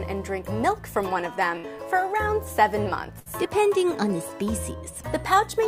and drink milk from one of them for around seven months. Depending on the species. The pouch may